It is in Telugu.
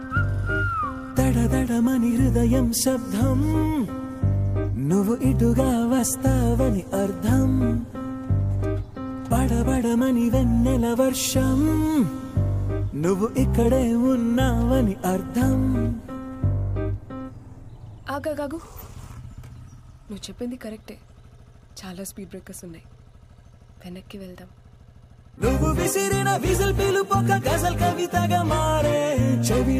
దడదడమని హృదయం శబ్దం నువ్వు ఇటుగా వస్తావని అర్థం పడబడమని వెన్నెల వర్షం నువ్వు ఇక్కడే ఉన్నావని అర్థం ఆగాగాగు నువ్వు చెప్పింది కరెక్టే చాలా స్పీడ్ బ్రేకర్స్ ఉన్నాయి వెనక్కి వెళ్దాం నువ్వు విసిరిన విజిల్ పిలుపొక్క గజల్ కవితగా మారే చెవి